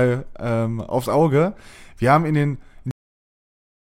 ähm, aufs Auge. Wir haben in den in Folgen